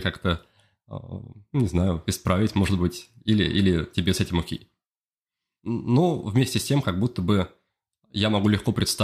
как-то а, не знаю, исправить, может быть, или, или тебе с этим окей. Но ну, вместе с тем, как будто бы я могу легко представить